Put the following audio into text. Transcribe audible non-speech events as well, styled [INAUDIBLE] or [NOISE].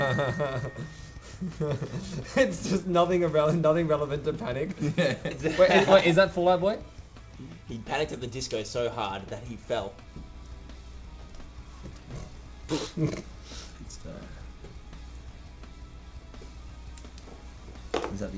Boy. [LAUGHS] [LAUGHS] it's just nothing irrelevant, nothing relevant to panic. [LAUGHS] Yeah. [LAUGHS] Wait, is, wait, is that Fall Out Boy? He panicked at the disco so hard that he fell. Uh, is that the